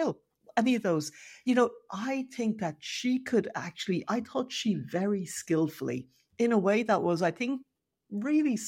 jail any of those. You know, I think that she could actually, I thought she very skillfully in a way that was, I think, really